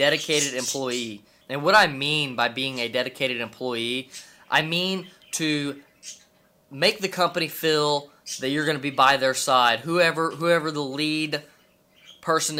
dedicated employee. And what I mean by being a dedicated employee, I mean to make the company feel that you're going to be by their side. Whoever, whoever the lead person